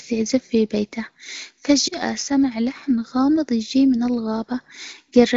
يزف في بيته، فجأة سمع لحن غامض يجيه من الغابة، جرر